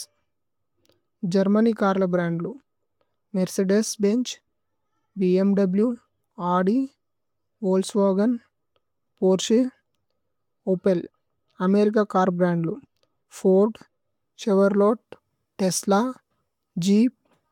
Germany കര്ല ബ്രന്ദ്ലു, Mercedes Benz, ഭ്മ്വ്, Audi, Volkswagen, Porsche, Opel, America കര്ല ബ്രന്ദ്ലു, ഫോര്ദ്, ഛ്ഹേവ്രോലേത്, തേസ്ല, ജീപ്,